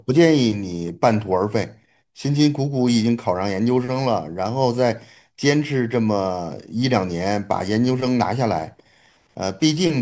不建议你半途而废，辛辛苦苦已经考上研究生了，然后再坚持这么一两年把研究生拿下来，呃，毕竟